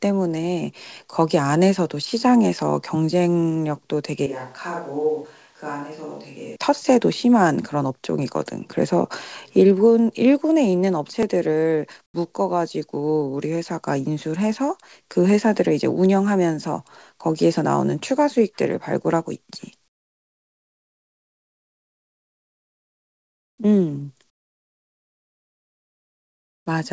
때문에 거기 안에서도 시장에서 경쟁력도 되게 약하고 그 안에서 되게 텃세도 심한 그런 업종이거든. 그래서 일군, 일군에 있는 업체들을 묶어가지고 우리 회사가 인수를 해서 그 회사들을 이제 운영하면서 거기에서 나오는 추가 수익들을 발굴하고 있지. 음,